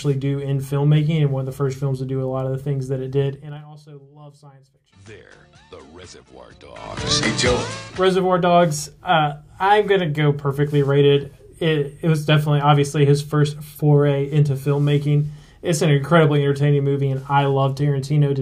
do in filmmaking and one of the first films to do a lot of the things that it did. And I also love science fiction. There, the Reservoir Dogs. Hey, Joe. Reservoir Dogs, uh, I'm going to go perfectly rated. It, it was definitely, obviously, his first foray into filmmaking. It's an incredibly entertaining movie, and I love Tarantino to